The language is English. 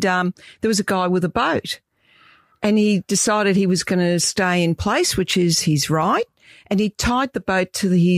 um, there was a guy with a boat, and he decided he was going to stay in place, which is his right and he tied the boat to the,